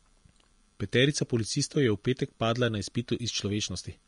Peterica policistov je v petek padla na izpitu iz človečnosti.